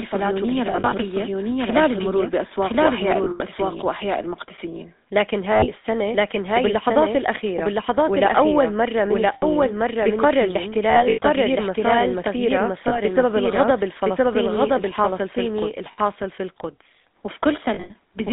الاحتفالات والهتافات الصهيونية العنصرية خلال المرور بأسواق وأحياء المقدسيين لكن هاي السنة وباللحظات الأخيرة ولأول مرة من سنين بقرر الاحتلال تغيير مسار المسيرة بسبب الغضب الفلسطيني الحاصل في القدس وفي كل سنة بزيد